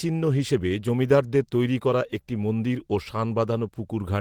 হিসেবে জমিদারদের তৈরি করা একটি মন্দির ও সান বাঁধানো পুকুর ঘাট